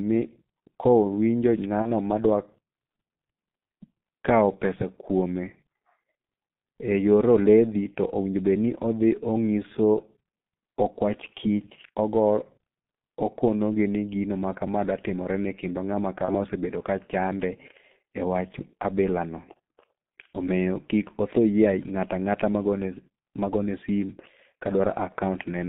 omi kowinjo ng'ano madwa kaw pesa kuome e yor oledhi to owinjo bed ne odhi onyiso okwach kich okono gi ni gino maka dwa timore ne kendo ng'ama kama osebedo ka chande e wach abila no. Omiyo kik otho yie ng'ato ang'ata magone sim kadwaro akount ne